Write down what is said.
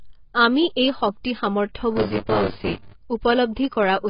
আমি এই শক্তি সামৰ্থ্য বুজি পোৱা উচিত, উপলব্ধি কৰা